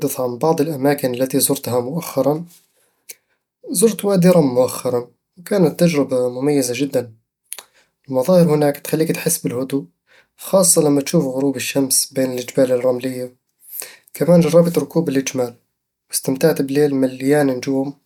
عن بعض الأماكن التي زرتها مؤخرًا؟ زرت وادي رم مؤخرًا، وكانت تجربة مميزة جدًا المناظر هناك تخليك تحس بالهدوء، خاصة لما تشوف غروب الشمس بين الجبال الرملية كمان جربت ركوب الجمال، واستمتعت بليل مليان نجوم